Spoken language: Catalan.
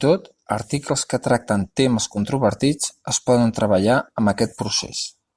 tot, articles que tracten temes controvertits es poden treballar amb aquest procés.